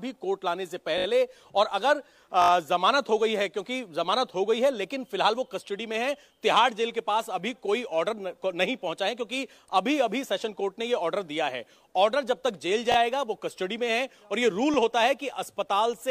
भी कोर्ट लाने से पहले और अगर जमानत हो गई है क्योंकि जमानत हो गई है लेकिन फिलहाल वो कस्टडी में है तिहाड़ जेल के पास अभी कोई ऑर्डर नहीं पहुंचा है क्योंकि अभी अभी सेशन कोर्ट ने ये ऑर्डर दिया है ऑर्डर जब तक जेल जाएगा वो कस्टडी में है और ये रूल होता है कि अस्पताल से